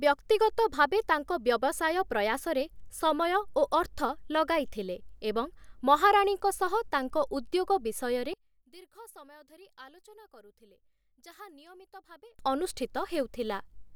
ବ୍ୟକ୍ତିଗତ ଭାବେ ତାଙ୍କ ବ୍ୟବସାୟ ପ୍ରୟାସରେ ସମୟ ଓ ଅର୍ଥ ଲଗାଇଥିଲେ ଏବଂ ମହାରାଣୀଙ୍କ ସହ ତାଙ୍କ ଉଦ୍ୟୋଗ ବିଷୟରେ ଦୀର୍ଘ ସମୟ ଧରି ଆଲୋଚନା କରୁଥିଲେ, ଯାହା ନିୟମିତ ଭାବେ ଅନୁଷ୍ଠିତ ହେଉଥିଲା ।